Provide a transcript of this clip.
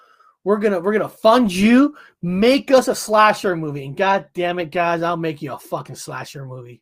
We're gonna we're gonna fund you. Make us a slasher movie. And god damn it, guys, I'll make you a fucking slasher movie.